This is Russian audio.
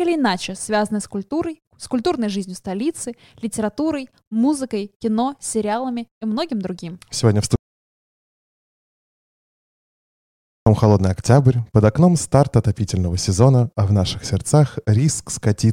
или иначе связаны с культурой, с культурной жизнью столицы, литературой, музыкой, кино, сериалами и многим другим. Сегодня в студии окном холодный октябрь, под окном старт отопительного сезона, а в наших сердцах риск скатиться